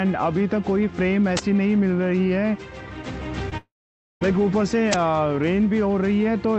and अभी तक कोई फ्रेम ऐसी नहीं मिल रही है लाइक ऊपर से रेन भी हो रही है तो